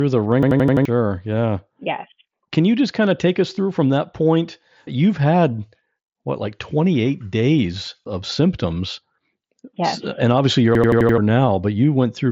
the wringer sure. Yeah. Yes. Can you just kind of take us through from that point? You've had what like 28 days of symptoms. Yes. And obviously you're a now, but you went through